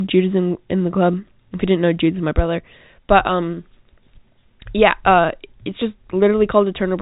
Jude is in, in the club. If you didn't know, Jude's my brother. But um, yeah, uh, it's just literally called Eternal